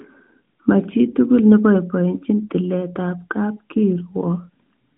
Ma chi tukul ne poipoenchin tilet ap kapkirwok .